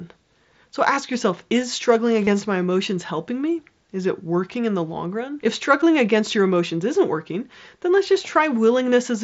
So ask yourself is struggling against my emotions helping me? Is it working in the long run? If struggling against your emotions isn't working, then let's just try willingness as